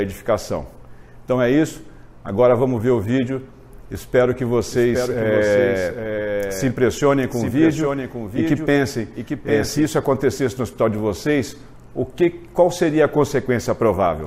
edificação. Então é isso. Agora vamos ver o vídeo. Espero que vocês é, se impressionem com o vídeo e que pensem é, se isso acontecesse no hospital de vocês, o que, qual seria a consequência provável?